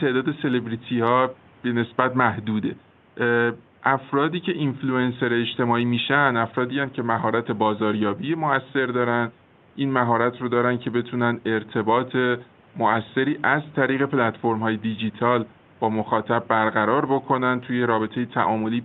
تعداد سلبریتی ها به نسبت محدوده افرادی که اینفلوئنسر اجتماعی میشن افرادی هن که مهارت بازاریابی موثر دارن این مهارت رو دارن که بتونن ارتباط موثری از طریق پلتفرم های دیجیتال با مخاطب برقرار بکنن توی رابطه تعاملی